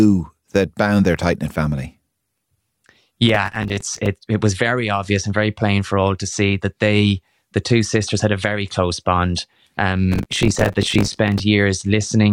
glue that bound their tight knit family. Yeah, and it's it it was very obvious and very plain for all to see that they the two sisters had a very close bond. Um, she said that she spent years listening